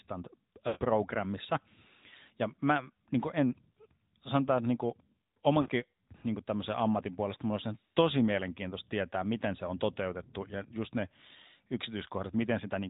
programmissa, ja mä niin kuin en, sanotaan, että niin kuin omankin niin kuin tämmöisen ammatin puolesta mulla on tosi mielenkiintoista tietää, miten se on toteutettu ja just ne yksityiskohdat, miten sitä niin